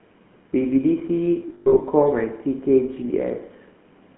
B B D C Procom and T K G S